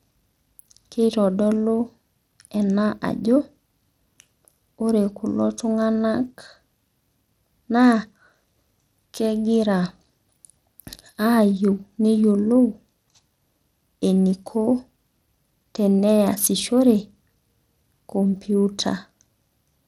Kitodolu ena ajo, ore kulo tung'anak naa, kegira ayieu neyiolou eniko teneyasishore computer.